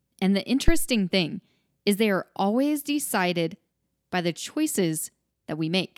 And the interesting thing is they are always decided by the choices that we make.